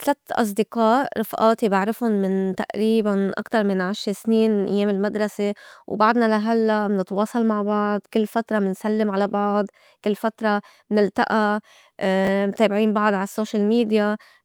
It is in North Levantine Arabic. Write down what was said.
التلات أصدقاء رفئاتي بعرفُن من تئريباً أكتر من عشر سنين من أيّام المدرسة وبعدنا لا هلّأ منتواصل مع بعض، كل فترة منسلّم على بعض، كل فترة منلتئى، متابعين بعض عال social media